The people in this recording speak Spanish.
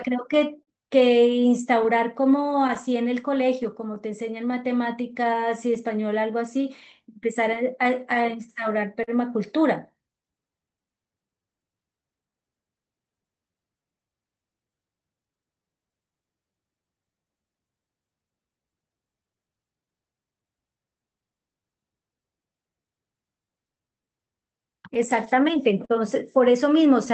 creo que, que instaurar como así en el colegio, como te enseñan matemáticas y español, algo así, empezar a, a- a instaurar permacultura. Exactamente, entonces, por eso mismo, o sea,